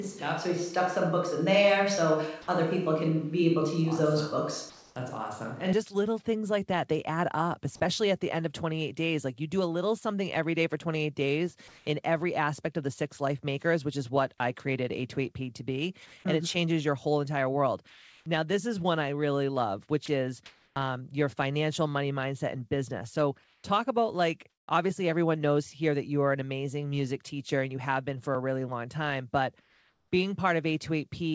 yep. so we stuck some books in there so other people can be able to use awesome. those books that's awesome. And just little things like that, they add up, especially at the end of 28 days. Like you do a little something every day for 28 days in every aspect of the six life makers, which is what I created A to 8 Paid to Be. And mm-hmm. it changes your whole entire world. Now, this is one I really love, which is um, your financial money mindset and business. So talk about like, obviously everyone knows here that you are an amazing music teacher and you have been for a really long time, but being part of A28P